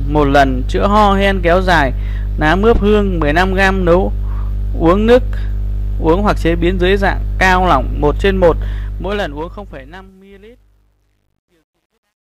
một lần chữa ho hen kéo dài. Lá mướp hương 15g nấu uống nước uống hoặc chế biến dưới dạng cao lỏng 1 trên 1, mỗi lần uống 0,5ml. Điều trị huyết áp,